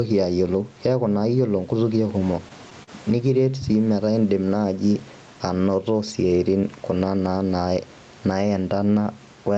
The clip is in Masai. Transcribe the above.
intoki ayiolou keeku naa iyiolo nkutuke kumok nikiret sii metaa iindim naaji anoto isiatin kuna naa naiendana